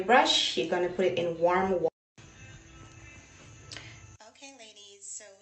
brush, you're gonna put it in warm water. Okay, ladies, so we have